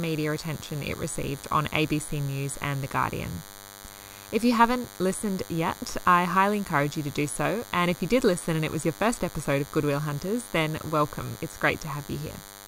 media attention it received on ABC News and The Guardian. If you haven't listened yet, I highly encourage you to do so. And if you did listen and it was your first episode of Goodwill Hunters, then welcome. It's great to have you here.